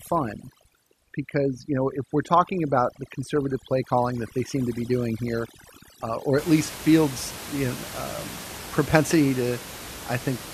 fun because you know if we're talking about the conservative play calling that they seem to be doing here, uh, or at least Fields, you know, um, propensity to, I think,